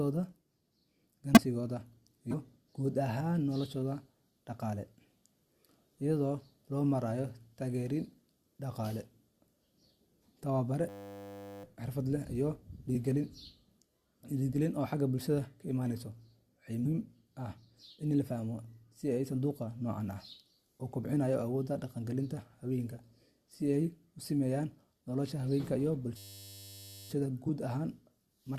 ganacsigooda, guud ahaan noloshooda dhaqaale, iyadoo loo marayo taageerooyin dhaqaale, tababarro xirfadeed, iyo dhiirrigelin bulsho. Waxaa muhiim ah in la fahmo sida sanduuqa noocan ah u kobciyo awooda dhaqaalaha ee haweenka iyo sida ay u saameyso nolosha haweenka iyo bulshada guud ahaan.